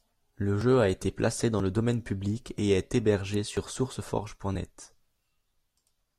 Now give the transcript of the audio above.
Le jeu a été placé dans le domaine public et est hébergé sur SourceForge.net.